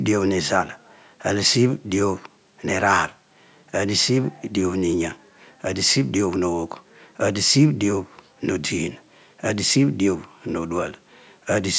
mzal. adinbh diabh raar. adisibh diabh miya. adisibh diabh magh adisibh diabh modin. adisibhdiabh odual. anisibh